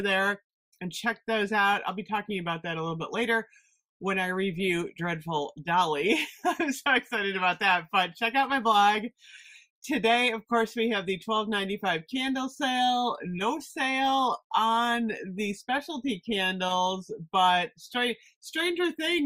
there and check those out, I'll be talking about that a little bit later when I review Dreadful Dolly. I'm so excited about that. But check out my blog. Today, of course, we have the 12.95 candle sale. No sale on the specialty candles, but Stranger Things.